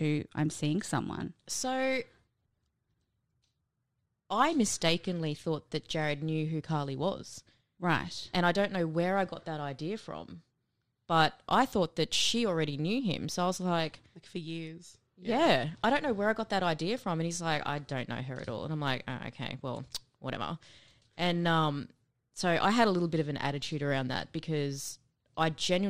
to I'm seeing someone? So I mistakenly thought that Jared knew who Carly was. Right. And I don't know where I got that idea from, but I thought that she already knew him. So I was like, like for years. Yeah. yeah. I don't know where I got that idea from. And he's like, I don't know her at all. And I'm like, oh, okay, well, whatever. And um, so I had a little bit of an attitude around that because I genuinely